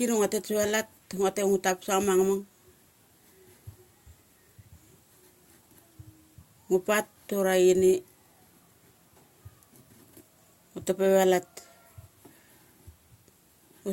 da ngua tet sava lat, da ngua tet ngu tap sa cha ma nga mung. Ngu pat ura chini ngu tap pe va lat. Muchus